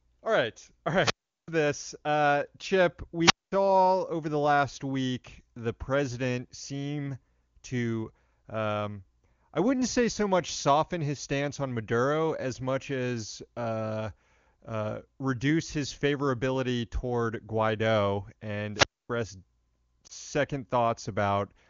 All right, all this, uh, Chip. We saw over the last week the president seem to, um, I wouldn't say so much soften his stance on Maduro as much as uh, uh, reduce his favorability toward Guaido and express second thoughts about